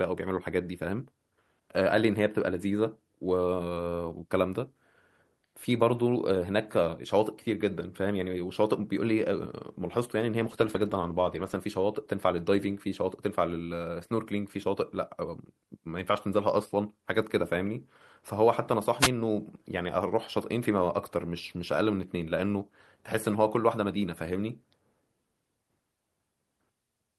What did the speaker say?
بقى وبيعملوا الحاجات دي فاهم آه، قال لي ان هي بتبقى لذيذه و... والكلام ده في برضو آه، هناك آه، شواطئ كتير جدا فاهم يعني وشواطئ بيقول لي آه، ملاحظته يعني ان هي مختلفه جدا عن بعض يعني مثلا في شواطئ تنفع للدايفنج في شواطئ تنفع للسنوركلينج في شواطئ لا آه، ما ينفعش تنزلها اصلا حاجات كده فاهمني فهو حتى نصحني انه يعني اروح شاطئين فيما اكتر مش مش اقل من اتنين لانه تحس ان هو كل واحده مدينه فاهمني